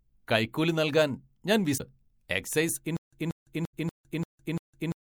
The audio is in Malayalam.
കൈക്കൂലി നൽകാൻ ഞാൻ എക്സൈസ്